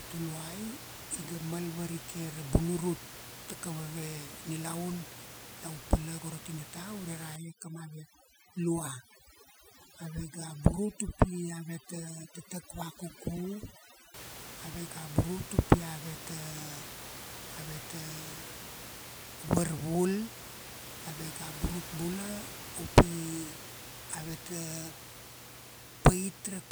vartuluai iga mal varike ra bunurut ta kaveve nilaun, iau pala go ra tinata ta ra tinata ure rae ka mavet lua. Ave ga burut u pi ave ta tatak vakuku, ave ga burut u pi ave ta, ave ta varvul, ave ga burut bula u pi ave ta pait ra